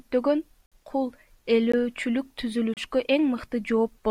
үгүттөгөн кул ээлөөчүлүк түзүлүшкө эң мыкты жооп